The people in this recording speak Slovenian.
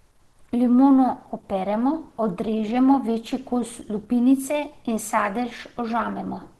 Limono operemo, odrežemo večji kos lupinice in sadež ožamemo.